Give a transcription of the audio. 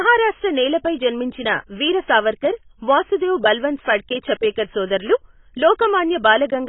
మహారాష్ట్ర నేలపై జన్మించిన వీరసావర్కర్, వాసుదేవ్ బల్వంత్ ఫడ్కే ఛపేకర్ సోదరులు, లోకమాన్య బాలగంగాధర్